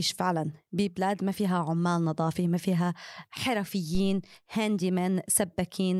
فعلا ببلاد ما فيها عمال نظافه ما فيها حرفيين هاندي مان سباكين